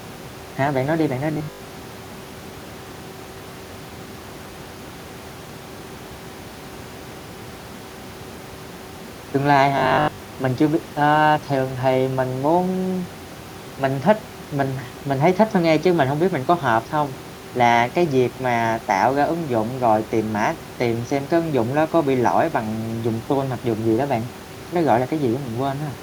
hả bạn nói đi bạn nói đi tương lai hả mình chưa biết ờ, thường thì mình muốn mình thích mình mình thấy thích thôi nghe chứ mình không biết mình có hợp không là cái việc mà tạo ra ứng dụng rồi tìm mã tìm xem cái ứng dụng đó có bị lỗi bằng dùng phone hoặc dùng gì đó bạn nó gọi là cái gì đó mình quên